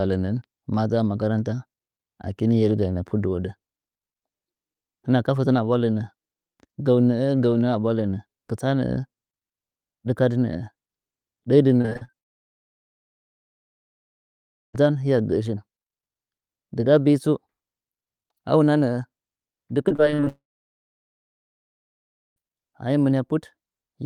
lɚnɚn madza a makaranta aki, yeni gai nɚ put dɨ hoɗɚ hɨna ka fetɚn a bwa lɚnɚ gɚu nɚɚ gɚu nɚɚ kɨsta nɚɚ ɗɨkadɨ nzan hɨya gɚ shiu dɨga biii tsu a una nɚɚ dɨkɨduwa ahim mɨnia ayim mɨnia put